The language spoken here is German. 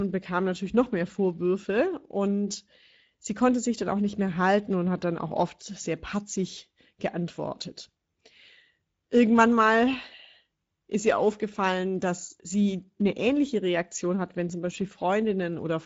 und bekam natürlich noch mehr Vorwürfe und sie konnte sich dann auch nicht mehr halten und hat dann auch oft sehr patzig geantwortet. Irgendwann mal ist ihr aufgefallen, dass sie eine ähnliche Reaktion hat, wenn zum Beispiel Freundinnen oder